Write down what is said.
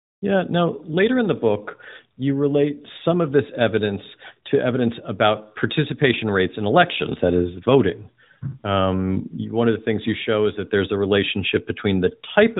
Yeah. Now, later in the book, you relate some of this evidence to evidence about participation rates in elections, that is, voting. Um, you, one of the things you show is that there's a relationship between the type